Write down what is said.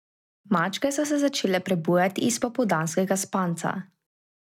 Mačke so se začele prebujati iz popoldanskega spanca.